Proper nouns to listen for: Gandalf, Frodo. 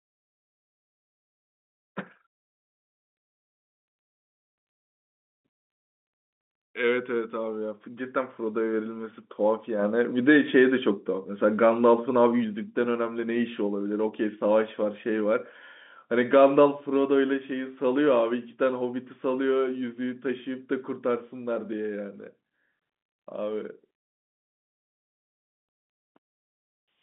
evet evet abi ya. Cidden Frodo'ya verilmesi tuhaf yani. Bir de şey de çok tuhaf. Mesela Gandalf'ın abi yüzükten önemli ne işi olabilir? Okey savaş var şey var. Hani Gandalf Frodo ile şeyi salıyor abi. iki tane hobbiti salıyor. Yüzüğü taşıyıp da kurtarsınlar diye yani. Abi.